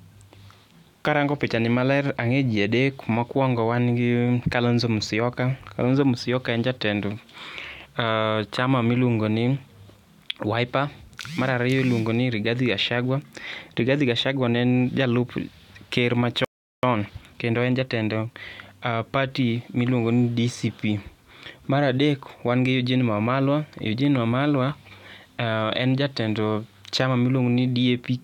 Karango pichani maler ang'e ji adek. Mokwongo wan gi Kalonzo Musyoka. Kalonzo Musyoka en jatend chama miluongo ni Wiper. Mar ariyo iluongo ni Rihathi Gachagua. Rigathi Gachagua ne en jalup ker machon kendo en jatend party miluongo ni DCP. Mar adek wan gi Eugine Wamalwa. Eugine Wamalwa en jatend chama miluongo ni DAP-K.